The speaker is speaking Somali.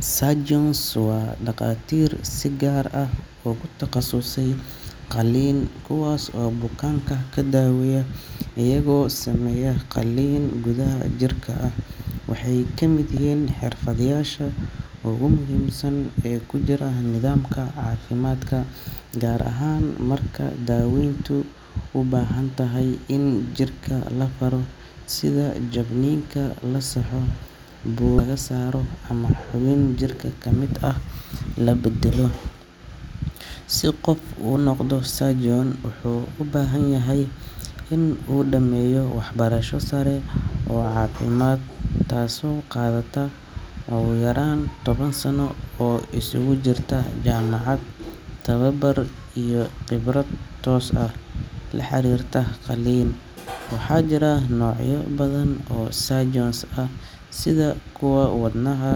Surgeons waa dhaqaatiir si gaar ah ugu takhasusay qalliin, kuwaas oo bukaanka ka daweeya iyagoo sameeya qalliin gudaha jirka ah. Waxay ka mid yihiin xirfadlayaasha ugu muhiimsan ee ku jira nidaamka caafimaadka, gaar ahaan marka daaweyntu u baahan tahay in jirka la faro sida jabniinka la saxo, buro laga saaro, ama xubin jirka ka mid ah la beddelo. Si qof u noqdo surgeon, wuxuu u baahan yahay inuu dhameeyo waxbarasho sare oo caafimaad, taasoo qaadata ugu yaraan toban sano oo isugu jirta jaamacad, tababar, iyo khibrad toos ah oo la xiriirta qalliin. Waxaa jira noocyo badan oo surgeons ah sida kuwa wadnaha,